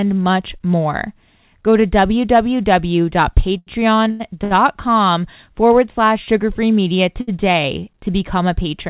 and much more go to www.patreon.com forward slash sugarfree media today to become a patron.